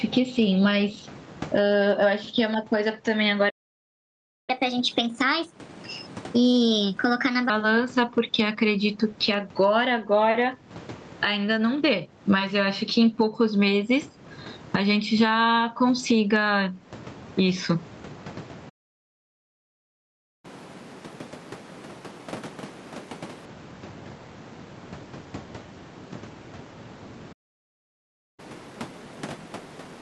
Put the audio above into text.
que sim, mas eu eu acho que é uma coisa também agora para a gente pensar e colocar na balança, porque acredito que agora, agora ainda não dê. Mas eu acho que em poucos meses a gente já consiga isso.